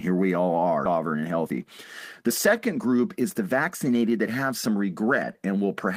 here we all are sovereign, and healthy. The second group is the vaccinated that have some regret and will